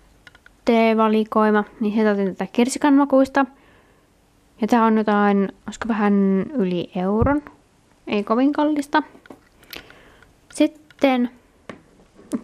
tee-valikoima, niin sieltä otin tätä kirsikan makuista. Ja tää on jotain, olisiko vähän yli euron. Ei kovin kallista. Sitten